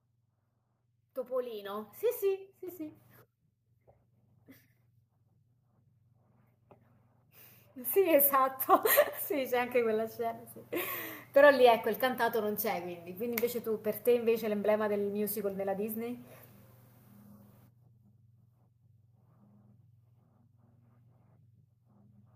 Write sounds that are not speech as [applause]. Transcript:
Topolino, sì sì, sì sì, sì esatto, [laughs] sì c'è anche quella scena, sì. Però lì ecco il cantato non c'è quindi, quindi invece tu, per te invece l'emblema del musical nella Disney?